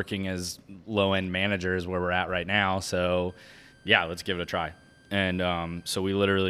working as low end managers where we're at right now. So, yeah, let's give it a try. And um, so we literally